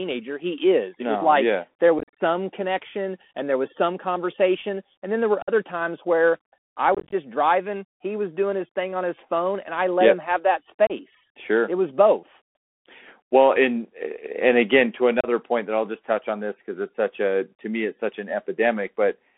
teenager. He is. It no, was like yeah. there was some connection and there was some conversation. And then there were other times where I was just driving, he was doing his thing on his phone, and I let yep. him have that space. Sure. It was both. Well, and and again, to another point that I'll just touch on this because it's such a to me it's such an epidemic. But